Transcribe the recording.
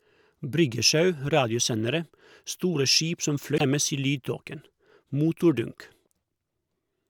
Bryggesjau, radiosendere, store skip som fornemmes i lydtåken, motordunk.